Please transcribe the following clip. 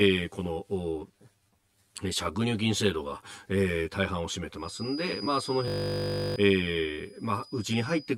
えー、この借入金制度が、えー、大半を占めてますんで、まあ、そのえー、まあ、うちに入って